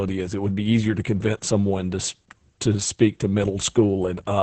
is it would be easier to convince someone to to speak to middle school and